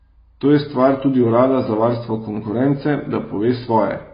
To je stvar tudi Urada za varstvo konkurence, da pove svoje.